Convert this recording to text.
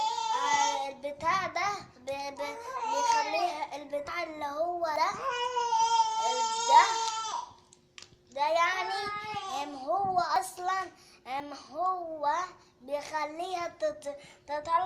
البتاع ده بيخليها البتاع اللي هو ده ده ده يعني ام هو اصلا ام هو بيخليها تطلع